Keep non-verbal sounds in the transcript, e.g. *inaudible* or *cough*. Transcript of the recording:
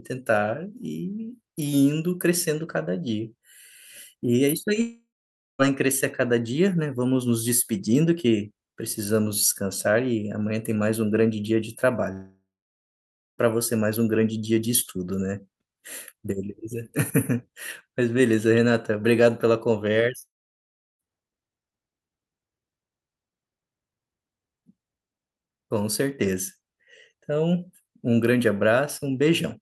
tentar e, e indo crescendo cada dia. E é isso aí. em crescer a cada dia, né? Vamos nos despedindo que precisamos descansar e amanhã tem mais um grande dia de trabalho. para você mais um grande dia de estudo, né? Beleza? *laughs* Mas beleza, Renata. Obrigado pela conversa. Com certeza. Então, um grande abraço, um beijão.